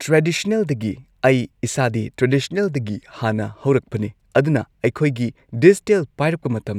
ꯇ꯭ꯔꯦꯗꯤꯁ꯭ꯅꯦꯜꯗꯒꯤ ꯑꯩ ꯏꯁꯥꯗꯤ ꯇ꯭ꯔꯦꯗꯤꯁꯅꯦꯜꯗꯒꯤ ꯍꯥꯟꯅ ꯍꯧꯔꯛꯄꯅꯦ ꯑꯗꯨꯅ ꯑꯩꯈꯣꯏꯒꯤ ꯗꯤꯖꯤꯇꯦꯜ ꯄꯥꯏꯔꯛꯄ ꯃꯇꯝꯗ